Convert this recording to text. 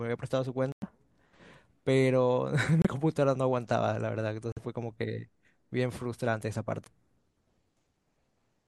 me había prestado su cuenta, pero mi computadora no aguantaba, la verdad. Entonces fue como que bien frustrante esa parte.